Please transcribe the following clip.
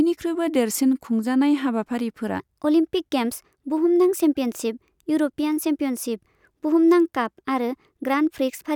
बयनिख्रुयबो देरसिन खुंजानाय हाबाफारिफोरा अलिम्पिक गेम्स, बुहुमनां चेम्पियनशिप, इउर'पीयान चेम्पियनशिप, बुहुमनां काप आरो ग्रान्ड प्रिक्स